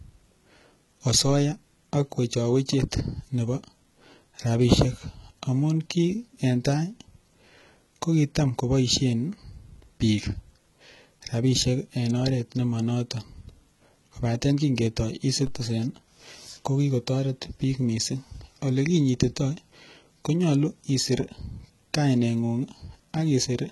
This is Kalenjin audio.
osoya ak wechowechet nebo rabishek. amun kiy en tai ko kitam koboisien biik rabiseik en oret nemanoton. Kobate kingetoi E-Citizen kokigotoret biik mising. Ole kinyitito ko nyolu isir kaineng'ung ak isir